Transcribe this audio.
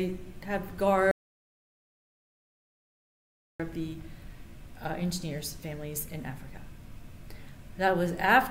they have guards of the uh, engineers' families in Africa. That was